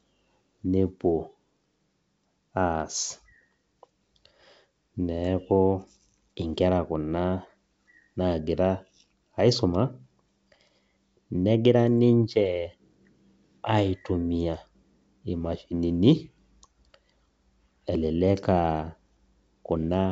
nepuo aas. Neeku inkera kuna nagira aisuma, negira ninche aitumia imashinini, elelek ah kuna